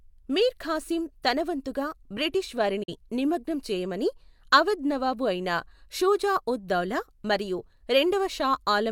మీర్ ఖాసిం తన వంతుగా బ్రిటీష్ వారిని నిమగ్నం చేయమని అవధ్ నవాబు అయిన షుజా ఉద్ దౌలా, మరియు రెండవ షా